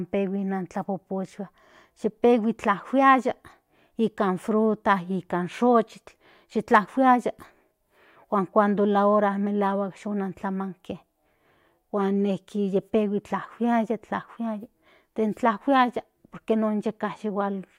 pehui nentla popochua yepehui tlajuiaya yekan frutas yekan xochitl ye tlajuiaya huan kuando la hora melahuak yo nantlamanke huan neki yepehi tlajuiaya tlajuiaya tlajuiaya porque non yeka yehual